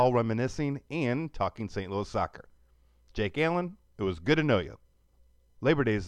reminiscing and talking St. Louis soccer. Jake Allen, it was good to know you. Labor Day is